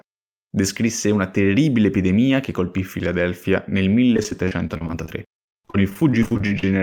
descrisse una terribile epidemia che colpì Filadelfia nel 1793, con il fuggi-fuggi